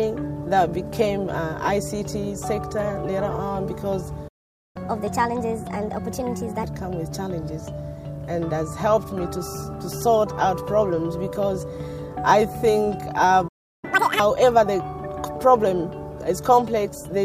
that became uh, ICT sector later on because of the challenges and opportunities that come with challenges and has helped me to, to sort out problems because I think uh, whatever, however the problem is complex, there